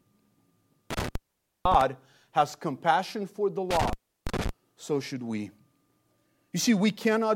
God has compassion for the so should we. You see, we cannot